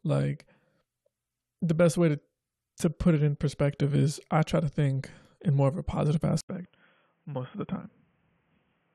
Like the best way to to put it in perspective is I try to think in more of a positive aspect most of the time.